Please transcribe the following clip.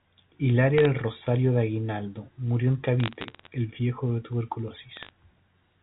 Hilaria del Rosario de Aguinaldo murió en Cavite el Viejo de tuberculosis.